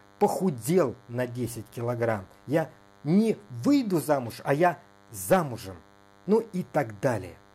похудел на 10 килограмм. Я не выйду замуж, а я замужем. Ну и так далее.